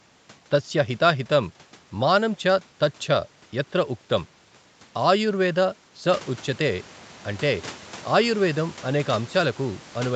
తస్య హితా హితమ్ మానమ్ చ తచ్ఛ యత్ర ఉక్తమ్, ఆయుర్వేద స ఉచ్యతే అంటే ఆయుర్వేదం అనేక అంశాలకు